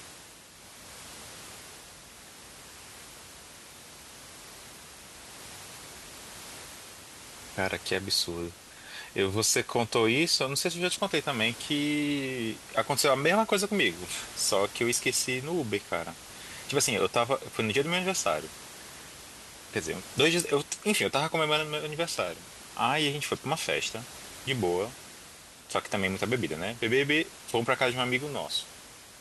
Cara, que absurdo. Eu, você contou isso, eu não sei se eu já te contei também, que aconteceu a mesma coisa comigo, só que eu esqueci no Uber, cara. Tipo assim, eu tava, foi no dia do meu aniversário. Quer dizer, dois dias. Eu, enfim, eu tava comemorando meu aniversário. Aí a gente foi pra uma festa, de boa. Só que também muita bebida, né? Bebê, bebê, fomos pra casa de um amigo nosso.